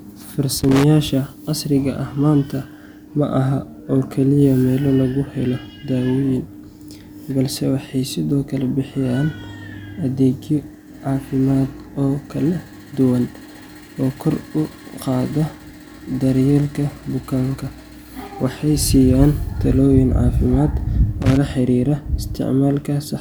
Farmashiyeyaasha casriga ah maanta ma ahan oo keliya meelo lagu helo daawooyin, balse waxay sidoo kale bixiyaan adeegyo caafimaad oo kala duwan oo kor u qaada daryeelka bukaanka. Waxay siiyaan talooyin caafimaad oo la xiriira isticmaalka